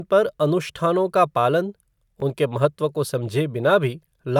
पर अनुष्ठानों का पालन, उनके महत्व को समझे बिना भी,